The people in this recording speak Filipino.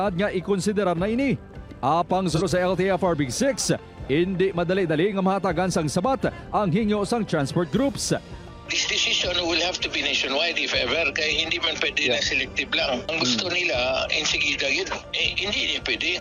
nga ikonsiderar na ini. Apang suno sa LTFRB 6, hindi madali-dali nga mahatagan sang sabat ang hinyo sang transport groups this decision will have to be nationwide if ever. Kaya hindi man pwede yeah. na selective lang. Ang gusto mm. nila, insigida yun. Eh, hindi niya pwede.